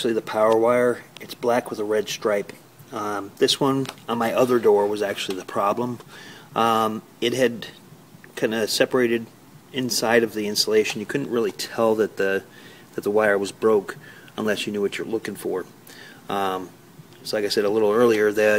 the power wire. It's black with a red stripe. Um, this one on my other door was actually the problem. Um, it had kind of separated inside of the insulation. You couldn't really tell that the that the wire was broke unless you knew what you're looking for. Um, so like I said a little earlier,